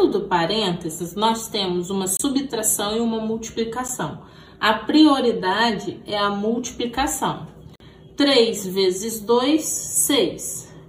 do parênteses, nós temos uma subtração e uma multiplicação. A prioridade é a multiplicação. 3 vezes 2, 6.